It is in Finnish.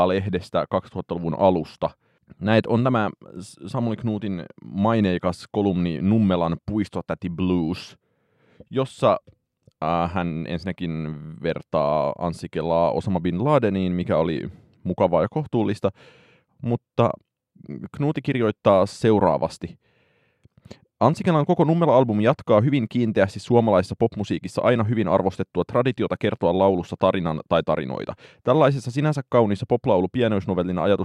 Rumba-lehdestä 2000-luvun alusta – näet, on tämä Samuel Knutin maineikas kolumni Nummelan puistotäti Blues, jossa äh, hän ensinnäkin vertaa ansikelaa Osama Bin Ladeniin, mikä oli mukavaa ja kohtuullista, mutta Knuti kirjoittaa seuraavasti – Ansikelan koko Nummela-albumi jatkaa hyvin kiinteästi suomalaisessa popmusiikissa aina hyvin arvostettua traditiota kertoa laulussa tarinan tai tarinoita. Tällaisessa sinänsä kauniissa poplaulu pienoisnovellin